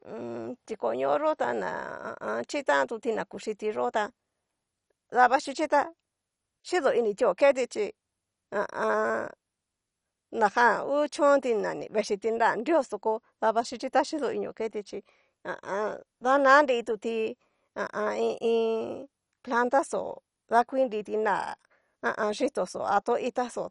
Mmm tikoño'yo tana ha a an. chitanti, na kuchíti'yó ta, dabaxhita xidotu inio keti chí ha a an. najan hu chonti na vechiti nra drios, doko davaxhichi ta chidoinio keti chí, ha a an. nadanrituti, ha i iin. plataxo daku nriti nra ha a an. yitóxo a to itá xó,